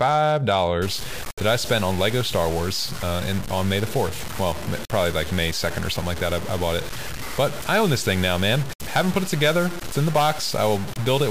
$85 that I spent on Lego Star Wars uh, in, on May the 4th. Well, probably like May 2nd or something like that. I, I bought it. But I own this thing now, man. Haven't put it together. It's in the box. I will build it